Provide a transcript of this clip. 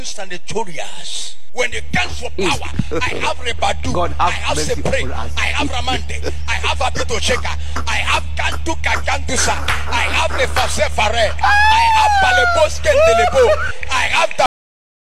and the Torias. When they come for power, I have Rebadu, God have I have Sepre, I have Ramande, I have Abito Sheka, I have Kantuka Kandusa, I have Lefasefare, I have Paleboske Delebo, I have